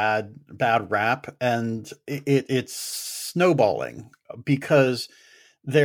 bad bad rap, and it, it's snowballing because